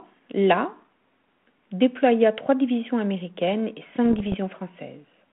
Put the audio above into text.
la déploya trois divisions américaines et cinq divisions françaises.